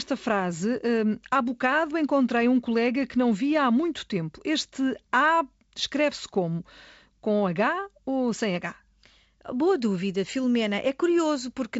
frase, um, há bocado encontrei um colega que não via há muito tempo. Este A escreve-se como? Com H ou sem H? Boa dúvida, Filomena. É curioso porque